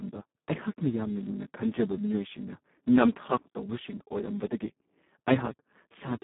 ꯂꯩꯔꯝꯕ ꯑꯩꯍꯥꯛꯅ ꯌꯥꯝꯅ ꯂꯨꯅ ꯈꯟꯖꯕ ꯃꯤꯑꯣꯏꯁꯤꯡꯅ ꯅꯝꯊꯥꯛ ꯇꯧꯕꯁꯤꯡ ꯑꯣꯏꯔꯝꯕꯗꯒꯤ ꯑꯩꯍꯥꯛ ꯁꯥꯊꯤꯅ